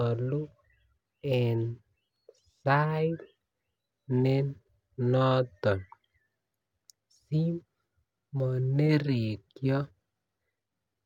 nyoluu en sait ne noton si morekyo